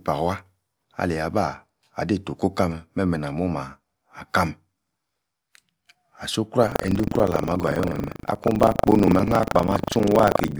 awaaah, alia bah-adei-to kokah meh, meh-meh namo-mah aka meh asu-ukruah endi-ukruah alamah-gah-yormeh-meh. Akun-bah kpo no'meh, ah-han-kpo meh ah tchun waa aki-jui